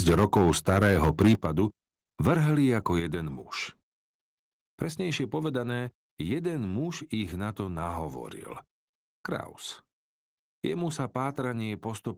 rokov starého prípadu vrhli ako jeden muž. Presnejšie povedané, jeden muž ich na to nahovoril. Kraus. Jemu sa pátranie po